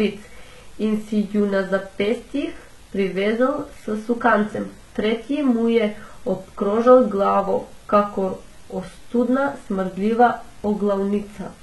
in si ju na zapestjih privezal s sukancem, tretji mu je obkrožal glavo kakor ostudna, smrdljiva oglavnica.